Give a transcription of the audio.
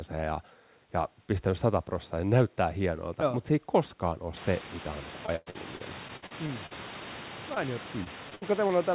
ja, ja pistänyt sata prosenttia ja näyttää hienolta, mutta se ei koskaan ole se, mitä on niin kuin ajatellut mielessä. Mm. Mainiota. No, mm. Tuukka Temola on täällä